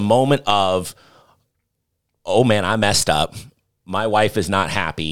moment of, oh man, I messed up. My wife is not happy.